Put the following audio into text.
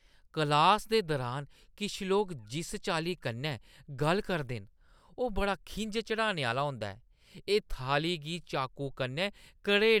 क्लासा दे दुरान किश लोक जिस चाल्ली कन्नै गल्ल करदे न ओह् बड़ा खिंझ चढ़ाने आह्‌ला होंदा ऐ; एह् थाली गी चाकू कन्नै घरेड़ने